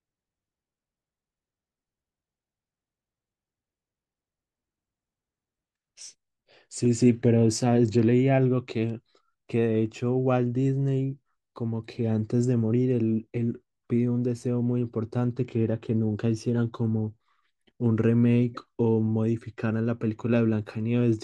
S- Sí, sí, pero sabes, yo leí algo que, que de hecho Walt Disney, como que antes de morir, él, él pidió un deseo muy importante que era que nunca hicieran como un remake o modificaran la película de Blancanieves,